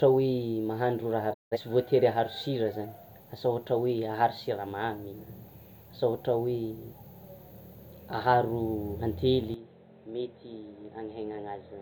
mahandro raha tsy voatery aharo sira zany asa ohatra hoe aharo siramamy, asa ohatra hoe: aharo antely, mety anihenana azy